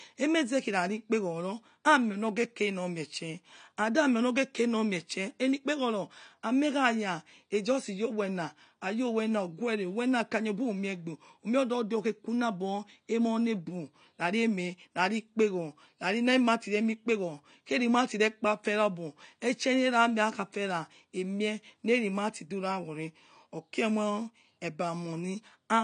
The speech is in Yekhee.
emeze ki rari ikpegoror ami onor geh ke nor mieteher and amionor geh ke nor mieteher and amionor geh ke nor mitchi eni ikpegoro amie kha aya ejusi your owena ayo owena ugure uwena akanya obo umie egbe umi odode okhequ nabor emor neh bu rari emeh rari ikpegor rari nemati re mie ikpe yor rari nemati re mie ikpeyor kheri mati rekpa afera ogbor etchie nera mia kha afera ogbor etchie nera mia kha ofera emie neri mati dura wore okie emoi